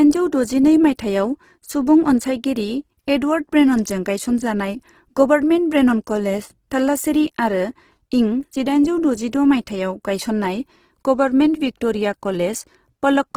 द'जिनै मायथाइयाव सुबुं अनसायगिरि एडवर्ड ब्रेननजों गायसनजानाय गभारमेन्ट ब्रेनन कलेज, थालास्सेरी आरो इं जिदाइनजौ द'जिद' मायथाइयाव गायस'ननाय गभारमेन्ट विक्ट'रिया कलेज, पलक्कड़आ,